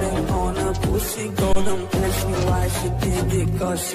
on a pussy golden pussy Why she did it cause she